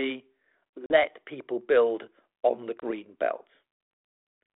be let people build on the green belt.